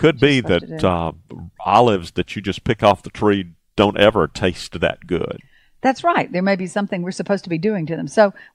could be that uh, olives that you just pick off the tree don't ever taste that good. That's right. There may be something we're supposed to be doing to them. So